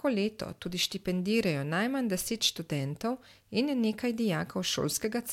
leto tudi štipendirajo najmanj deset študentov in nekaj dijakov Šolskega